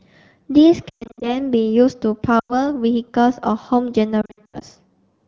this can then be used to power vehicles or home generators